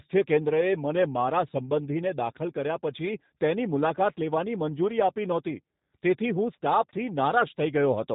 કેન્દ્રએ મને મારા સંબંધીને દાખલ કર્યા પછી તેની મુલાકાત લેવાની મંજૂરી આપી નહોતી. તેનાથી હું સ્ટાફથી નારાજ થઈ ગયો હતો.